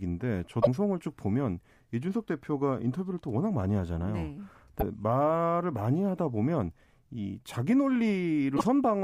얘기인데 저도 방송을 쭉 보면 이준석 대표가 인터뷰를 또 워낙 많이 하잖아요. 네. 근데 말을 많이 하다 보면 이 자기 논리를 우선